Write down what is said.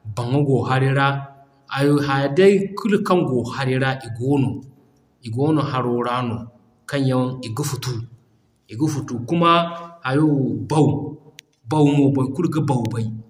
Baŋa go hari ra, hayo hay day kulu kaŋ goo hari ra goono, i goono haro ra no kaŋ yaŋ i ga futu, i ga futu. Kuma hayo Baw, Baw mo boro kulu ga Baw bay.